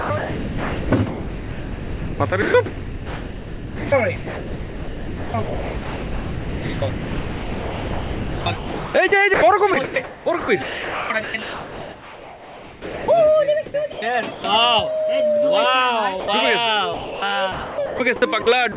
Macquarie side place. Matari soup? Macquarie, not Macquarie. hey, যে এই যে এই যে বড় Yes. Oh, yes, yes, yes. Wow. Wow. Wow. ডুবে গেছে পাগলা